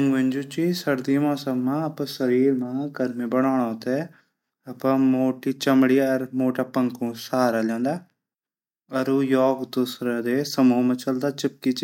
पैंगुइन जू च सर्दियों मा अपड शरीर मा गर्मी बणानो थै। अपडी मोटी चमडी और पंखो सहारा लिंदो। अर एक दूशरो समूह मा चलदा सहारा लीणू थै। चिपकी